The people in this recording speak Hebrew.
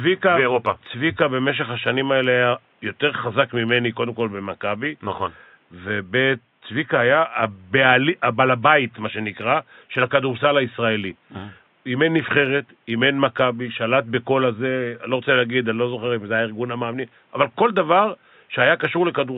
צביקה, לאירופה. צביקה במשך השנים האלה היה יותר חזק ממני, קודם כל במכבי. נכון. ובית צביקה היה הבעלי, הבעל הבית, מה שנקרא, של הכדורסל הישראלי. Mm-hmm. אם אין נבחרת, אם אין מכבי, שלט בכל הזה, אני לא רוצה להגיד, אני לא זוכר אם זה היה ארגון המאמנים, אבל כל דבר שהיה קשור לכדורסל